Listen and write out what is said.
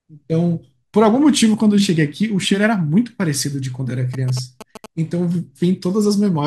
Então, por algum motivo, quando eu cheguei aqui, o cheiro era muito parecido de quando era criança. Então, vem todas as memórias,